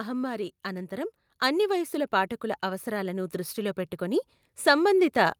మహమ్మారి అనంతరం అన్ని వయసుల పాఠకుల అవసరాలను దృష్టిలో పెట్టుకుని సంబంధిత